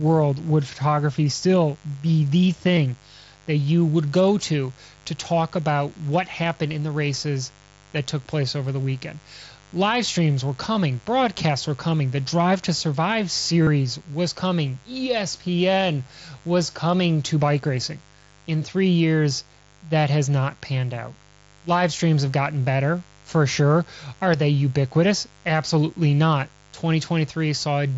world, would photography still be the thing that you would go to to talk about what happened in the races that took place over the weekend. Live streams were coming, broadcasts were coming, the Drive to Survive series was coming, ESPN was coming to bike racing. In three years, that has not panned out. Live streams have gotten better, for sure. Are they ubiquitous? Absolutely not. 2023 saw a